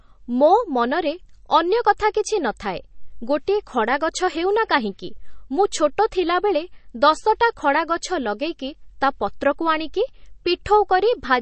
ମୋ' ମନରେ ଅନ୍ୟ କଥା କିଛି ନଥାଏ ଗୋଟିଏ ଖଡ଼ା ଗଛ ହେଉ ନା କାହିଁକି, ମୁଁ ଛୋଟ ଥିଲାବେଳେ ଦଶଟା ଖଡ଼ା ଗଛ ଲଗେଇକି ତା' ପତ୍ରକୁ ଆଣିକି ପିଠଉ କରି